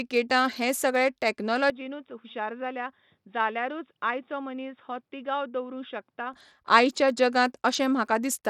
तिकेटां हें सगळें टॅक्नोलोजीनूच हुशार जाल्या जाल्यारूच आयचो मनीस हो तिगाव दवरूं शकता आयच्या जगांत अशें म्हाका दिसता.